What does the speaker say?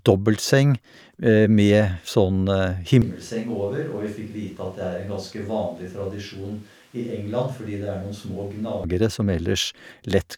dobbeltseng med f sånn himmelseng over, og vi fikk vite at det er en ganske vanlig tradisjon i England, fordi det er noen små gnagere som ellers lett